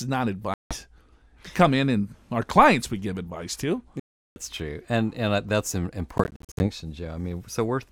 is not advice. Come in and our clients we give advice to. that's true, and and uh, that's an important distinction, Joe. I mean, so we're